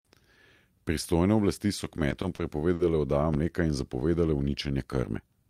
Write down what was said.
Pristojne oblasti so kmetom prepovedale oddajo mleka in zapovedale uničenje krme.